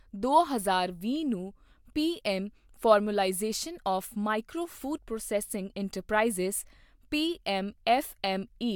ਦੋ ਹਜ਼ਾਰ ਵੀਹ ਨੂੰ PM formalisation of micro food processing enterprises PM FME